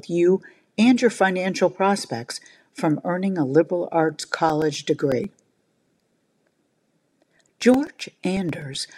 you and your financial prospects from earning a liberal arts college degree. George Anders,